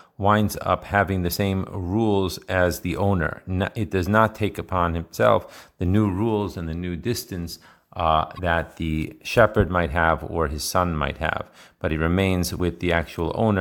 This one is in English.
winds up having the same rules as the owner. it does not take upon himself the new rules and the new distance uh, that the shepherd might have or his son might have, but he remains with the actual owner